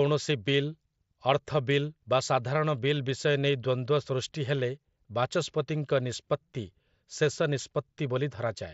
କୌଣସି ବିଲ୍, ଅର୍ଥବିଲ୍ ବା ସଧାରଣ ବିଲ୍ ବିଷୟ ନେଇ ଦ୍ୱନ୍ଦ୍ୱ ସୃଷ୍ଟି ହେଲେ ବାଚସ୍ପତିଙ୍କ ନିଷ୍ପତ୍ତି ଶେଷ ନିଷ୍ପତ୍ତି ବୋଲି ଧରାଯାଏ ।